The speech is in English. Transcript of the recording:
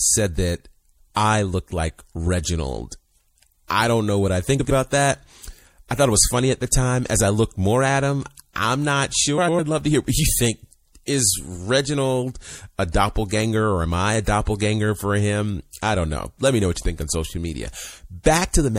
said that I look like Reginald. I don't know what I think about that. I thought it was funny at the time. As I look more at him, I'm not sure. I'd love to hear what you think is Reginald a doppelganger or am I a doppelganger for him? I don't know. Let me know what you think on social media. Back to the